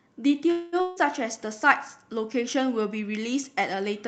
details such as the site's location will be released at a later